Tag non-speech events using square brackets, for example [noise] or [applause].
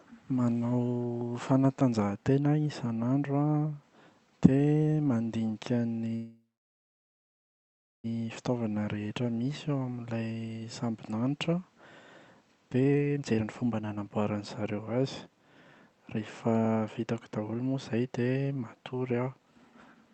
Manao [hesitation] fanatanjahantena aho isan’andro an, dia [hesitation] mandinika ny fitaovana rehetra misy ao amin’ilay sambon-danitra dia [hesitation] mijery ny fomba nanamboaran’izareo azy. Rehefa [hesitation] vitako daholo moa izay dia matory aho.